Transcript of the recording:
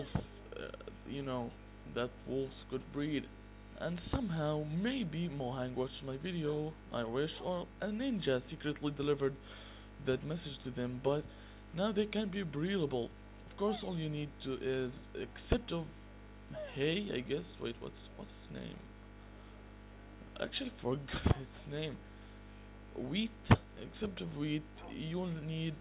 uh, you know, that wolves could breed. And somehow, maybe Mojang watched my video, I wish, or a ninja secretly delivered that message to them, but now they can be breedable course all you need to is except of hey I guess wait what's what's his name actually forgot his name wheat except of wheat you'll need